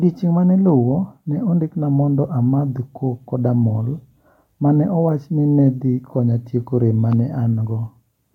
Odiechieng' ma ne luwo, ne ondikna mondo amadh co-codamol, ma ne owach ni ne dhi konya tieko rem ma ne an-go.